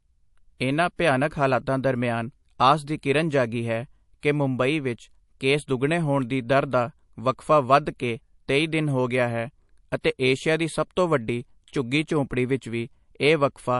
ਇਨ੍ਹਾਂ ਭਿਆਨਕ ਹਾਲਾਤਾਂ ਦਰਮਿਆਨ ਆਸ ਦੀ ਕਿਰਨ ਜਾਗੀ ਹੈ, ਕਿ ਮੁੰਬਈ ਵਿੱਚ ਕੇਸ ਦੁੱਗਣੇ ਹੋਣ ਦੀ ਦਰ ਦਾ ਵਕਫਾ ਵੱਧ ਕੇ ਤੇਈ ਦਿਨ ਹੋ ਗਿਆ ਹੈ ਅਤੇ ਏਸ਼ੀਆ ਦੀ ਸਭ ਤੋਂ ਵੱਡੀ ਝੁੱਗੀ ਝੋਂਪੜੀ ਵਿੱਚ ਵੀ ਇਹ ਵਕਫਾ